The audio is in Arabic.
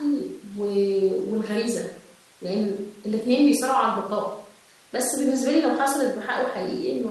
و- والغريزة لأن الاتنين بيصارعوا على البقاء بس بالنسبة لي لو حصلت بحقه حقيقي